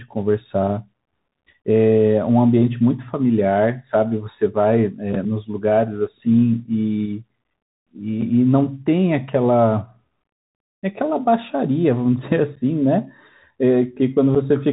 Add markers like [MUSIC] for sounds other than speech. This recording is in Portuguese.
conversar, é um ambiente muito familiar, sabe? Você vai, é, nos lugares assim e, e, e não tem aquela é aquela baixaria, vamos [LAUGHS] dizer assim, né? É, que quando você fica